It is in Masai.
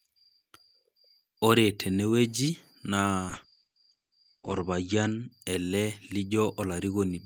Ore tenewueji naa orpayian ele lijio olarikoni